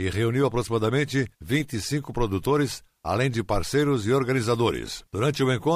e reuniu aproximadamente 25 produtores além de parceiros e organizadores. Durante o